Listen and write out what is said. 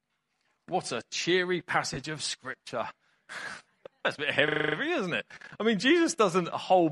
What a cheery passage of scripture. that's a bit heavy, isn't it? I mean, Jesus doesn't hold